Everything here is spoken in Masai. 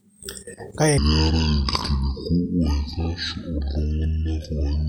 Kake ketae ikiliku oikash o ltunganak